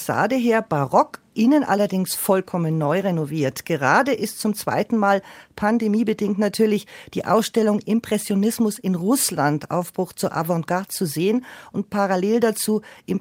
Fassade her barock, innen allerdings vollkommen neu renoviert. Gerade ist zum zweiten Mal pandemiebedingt natürlich die Ausstellung Impressionismus in Russland Aufbruch zur Avantgarde zu sehen und parallel dazu